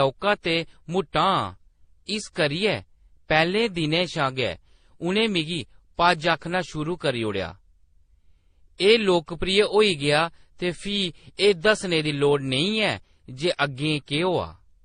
लौह्‌‌‌का ते मुट्टा आं, इस करियै पैह्‌‌‌ले दिनै शा गै उʼनें मिगी 'पज' आखना शुरू करी ओड़ेआ। एह्‌‌ लोकप्रिय होई गेआ, ते फ्ही एह्‌‌ दस्सने दी लोड़ नेईं ऐ जे अग्गें केह्‌‌ होआ।